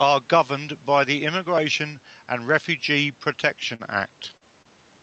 are governed by the "Immigration and Refugee Protection Act".